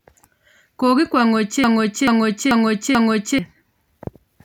kokikwony ochei